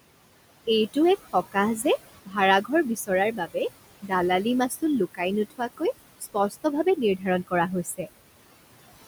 এইটো এক সকাহ যে ভাড়াঘৰ বিচৰাৰ বাবে দালালি মাচুল লুকাই নোথোৱাকৈ স্পষ্টভাৱে নিৰ্ধাৰণ কৰা হৈছে।